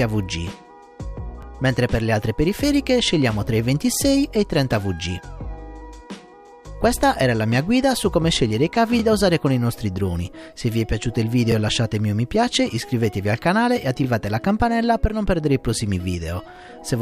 AVG, mentre per le altre periferiche scegliamo tra i 26 e i 30 AVG. Questa era la mia guida su come scegliere i cavi da usare con i nostri droni. Se vi è piaciuto il video lasciatemi un mi piace, iscrivetevi al canale e attivate la campanella per non perdere i prossimi video. Se